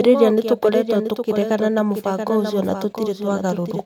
kuuma o kĩambĩrĩria nĩtũkoretwo tũkĩregana na mũbango ũcio na tũtirĩ